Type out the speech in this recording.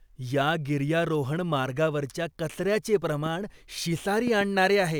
या गिर्यारोहण मार्गावरच्या कचऱ्याचे प्रमाण शिसारी आणणारे आहे.